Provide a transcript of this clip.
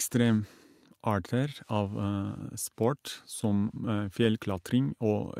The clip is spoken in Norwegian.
ekstremarter av sport, som fjellklatring og